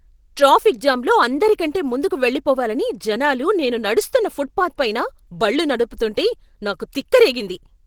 Traffic jam లో అందరికంటే ముందుకు వెళ్లిపోవాలని జనాలు నేను నడుస్తున్న ఫుట్పాత్పైన బళ్ళు నడుపుతుంటే, నాకు తిక్కరేగింది.